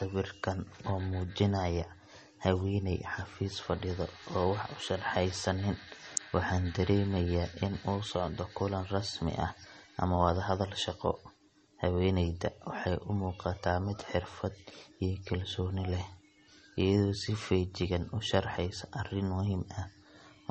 sawirkan oo muujinaya haweeney xafiis fadhida oo wax u sharxaysa nin, waxaan dareemayaa in uu socdo kulan rasmi ah ama wadahadal shaqo. Haweeneyda waxay u muuqataa mid xirfad iyo kalsooni leh, iyadoo si feejigan u sharxaysa arrin muhiim ah